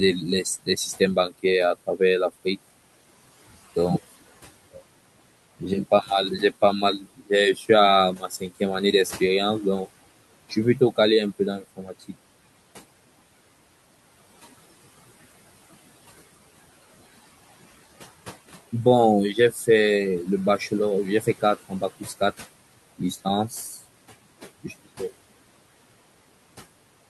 des, les- des systèmes bancaires à travers l'Afrique. Donc, j'ai pas mal, j'ai pas mal, j'ai- je suis à ma cinquième année d'expérience. Donc, je suis plutôt calé un peu dans l'informatique. Bon, j'ai fait le bachelor, j'ai fait 4 en bac plus 4 licence. Je suis